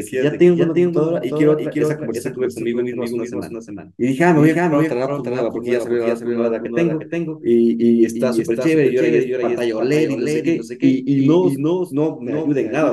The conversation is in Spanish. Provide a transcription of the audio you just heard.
decías de que ya tengo una computadora y quiero otra, esa conversación tuve conmigo mismo hace una semana. Y dije, ah, me voy a comprar otra laptop nueva, porque ya salió la laptop nueva la que tengo, y, y está súper chévere, y ahora ya es pantalla OLED y no sé qué, y, y no, no me ayuda